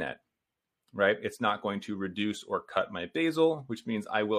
net, right? It's not going to reduce or cut my basal, which means I will